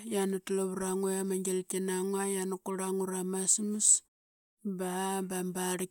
yiama tlu vrangua yiama ngilqi nangna yiama qurlangua rama sms ba bama barlqi